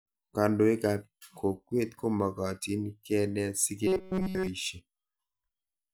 Kandoik ab kokwet ko magatin kenet sikekuyoishe